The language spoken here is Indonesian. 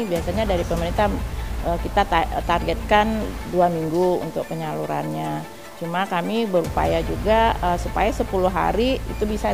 biasanya dari pemerintah e, kita ta targetkan dua minggu untuk penyalurannya. Cuma kami berupaya juga e, supaya 10 hari itu bisa